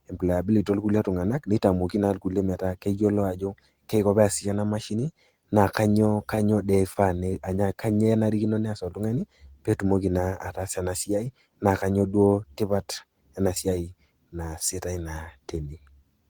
employability tolkulie tung'ana metaa keyiolou ajo kai iko peasisho ena mashini kanyoo eifaa ashu kanyoo enarikino neas oltung'ani petumoki naa ataasa ena siai naa kanyoo tipat tena siai neasitai.